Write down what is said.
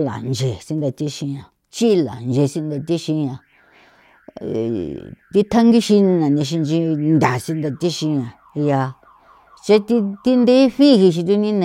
la nche sintha texian chi'la nche sintha thexian thi thangixina nixinchi ntha sintha thixian ya tse thi thindi gixi thindi